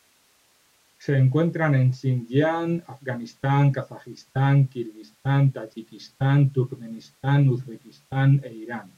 Se encuentran en Xinjiang, Afganistán, Kazajistán, Kirguistán, Tayikistán, Turkmenistán, Uzbekistán e Irán.